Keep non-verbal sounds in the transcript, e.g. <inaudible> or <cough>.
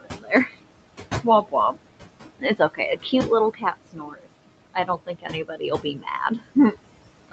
in there. <laughs> Womp womp. It's okay. A cute little cat snores. I don't think anybody will be mad.